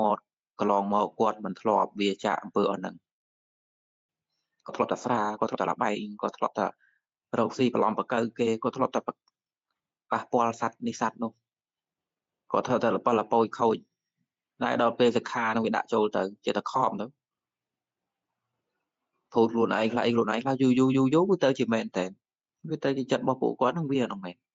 មកកន្លងមកគាត់មិនធ្លាប់វាចាក់អំពើអស់ហ្នឹងគាត់ធ្លាប់តែស្រាគាត់ធ្លាប់តែលបែងគាត់ធ្លាប់តែរោគស៊ីប្រឡំបកើគេគាត់ធ្លាប់តែប៉ះពាល់សัตว์នេះសัตว์នោះគាត់ធ្លាប់តែលបលបោយខូចតែដល់ពេលសិក្ខានឹងវាដាក់ចូលទៅជាតខប់ទៅពូខ្លួនឯងខ្លះឯងខ្លួនឯងខ្លះយូរយូរយូរយូរទៅជាមែនតែវាទៅជាចិត្តរបស់ពួកគាត់នឹងវាអត់មែន